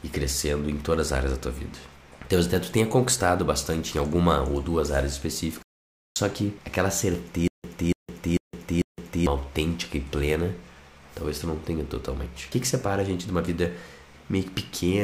e crescendo em todas as áreas da tua vida. Talvez até tu tenha conquistado bastante em alguma ou duas áreas específicas, só que aquela certeza autêntica e plena, talvez tu não tenha totalmente. O que, que separa a gente de uma vida meio pequena